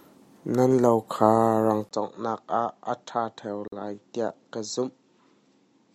Nan lo kha rangconghnak ah a ṭha ṭheu lai tiah ka zumh.